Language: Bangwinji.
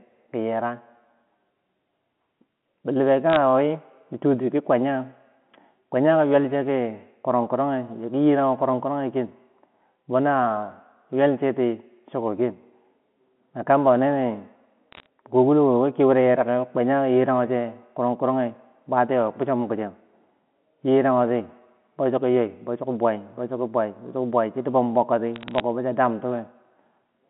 ki yerak, bilibekanye wi, chi sotiki kwa, nyak kwa nyak ki yuwelnche ki korunlkoge yagi yeragu korong korog ge ken wona we yuwel nche ti gen kambo bikoki loko, ki kiuee yereke, kwanya kiyeragu che bwatiyeh wo kwisom kwicheu, chi yerague ti bo chiki bwai bi chi kibwai chi kibwai chidob ten bwakoti bwako bo cha dam tiyew